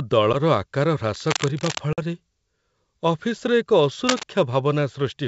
ଦଳର ଆକାର ହ୍ରାସ କରିବା ଫଳରେ ଅଫିସରେ ଏକ ଅସୁରକ୍ଷା ଭାବନା ସୃଷ୍ଟି